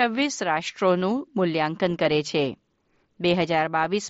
છવ્વીસ રાષ્ટ્રોનું મૂલ્યાંકન કરે છે બે હજાર બાવીસમાં